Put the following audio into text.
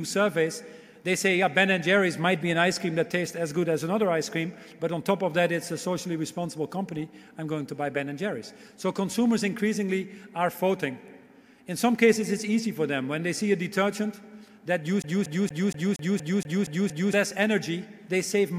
surveys, they say, yeah, Ben and Jerry's might be an ice cream that tastes as good as another ice cream, but on top of that, it's a socially responsible company. I'm going to buy Ben and Jerry's. So consumers increasingly are voting. In some cases, it's easy for them. When they see a detergent that uses less energy, they save